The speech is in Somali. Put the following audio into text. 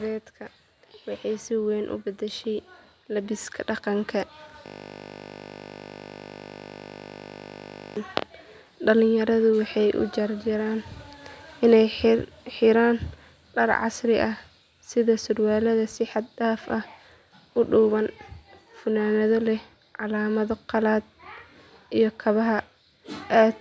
galbeedka waxay si weyn u beddeshay labbiska dhaqanka arikaanka dhalinyaradu waxay u janjeeraan inay xiraan dhar casri ah sida surwaalada si xad dhaaf ah u dhuuban funaanado leh calaamado qalaad iyo kabaha aadka